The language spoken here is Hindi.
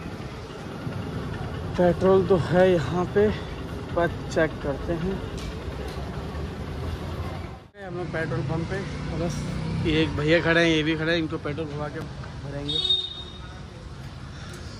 पेट्रोल तो है यहाँ पे पर चेक करते हैं हम लोग पेट्रोल पंप पे बस एक भैया खड़े हैं ये भी खड़े हैं इनको पेट्रोल भरवा के भरेंगे